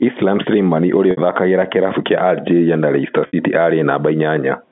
Islam Slimani ũria ũthakagira kĩravũkĩa Algeria na Leicester City arĩ numba inyanya